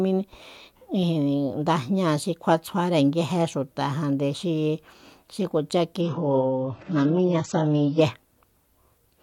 mí ndajña xi kua tsjuare nguije xutajande xi- xi kuacha kijo namíña sa miye